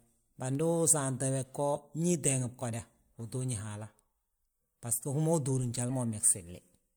Bari ndu usaanti we go ñí teeŋi bgoda utooñi Haala, basgo hú ma uu ttúur njali ma umegesilni.